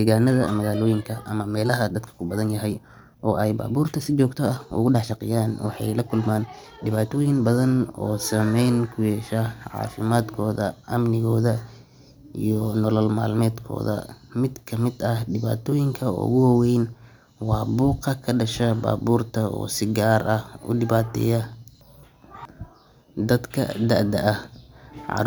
deegaannada magaalooyinka ama meelaha dadku ku badan yahay oo ay baabuurta si joogto ah uga dhex shaqeeyaan waxay la kulmaan dhibaatooyin badan oo saameyn ku yeesha caafimaadkooda, amnigooda iyo nolol maalmeedkooda. Mid ka mid ah dhibaatooyinka ugu waa weyn waa buuqa ka dhasha baabuurta oo si gaar ah u dhibaya dadka da’da ah,